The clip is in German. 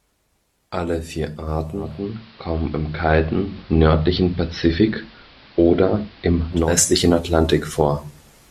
Alle vier Arten kommen im kalten nördlichen Pazifik oder im nordwestlichen Atlantik vor.